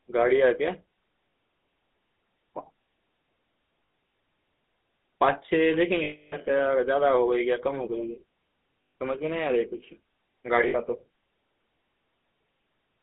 गाड़ियाँ क्या पा- पाँच छः देखेंगे क्या ज़्यादा हो गई क्या कम हो गई समझ में नहीं आ रही कुछ गाड़ी